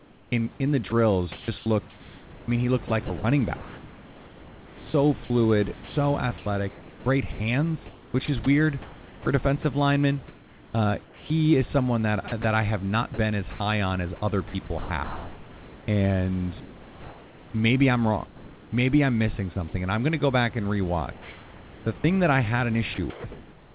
in, in the drills, just looked, I mean, he looked like a running back. So fluid, so athletic, great hands, which is weird for a defensive lineman. Uh, he is someone that that I have not been as high on as other people have, and uh, maybe I'm wrong. Maybe I'm missing something, and I'm going to go back and rewatch. The thing that I had an issue with